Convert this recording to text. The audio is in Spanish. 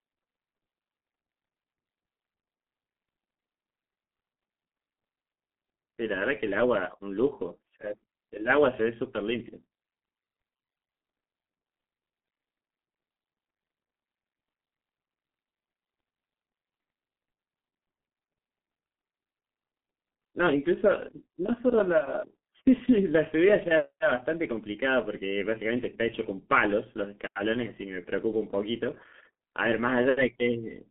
Sí, la verdad que el agua, un lujo. O sea, el agua se ve súper limpia. No, incluso, no solo la. Sí, sí, la subida ya era bastante complicada porque básicamente está hecho con palos los escalones, así que me preocupa un poquito. A ver, más allá de que.